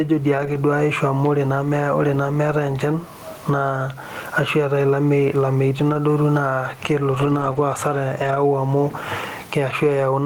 ajobaishu amu mwetae enchan keyau